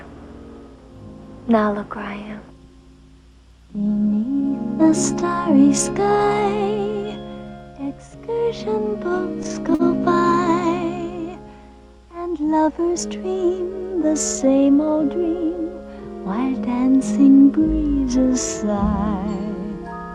Now look where I am the starry sky. Excursion boats go by, and lovers dream the same old dream while dancing breezes sigh.